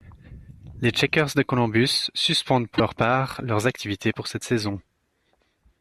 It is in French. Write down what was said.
Les Checkers de Columbus suspendent leur part leurs activités pour cette saison.